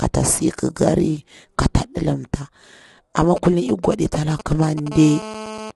ka ta si ƙakari. Kata ɗilamta amma kulini ikwa gwaɗita ala hyel ƙamande.